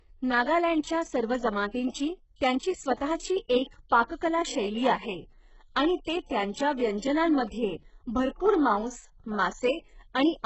नागालँडच्या सर्व जमातींची त्यांची स्वतःची एक पाककला शैली आहे आणि ते त्यांच्या व्यंजनांमध्ये भरपूर मांस, मासे आणि